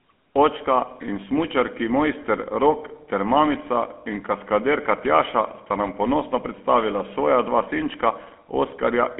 Očka in smučarki mojster Rok ter mamica in kaskaderka Tjaša sta nam ponosno predstavila svoja dva sinčka, Oskarja